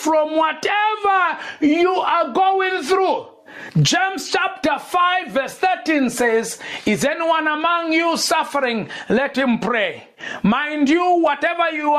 from whatever you are going through. James chapter 5, verse 13 says, Is anyone among you suffering? Let him pray. Mind you, whatever you